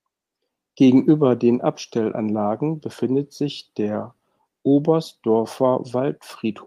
Gegenüber den Abstellanlagen befindet sich der Oberstdorfer Waldfriedhof.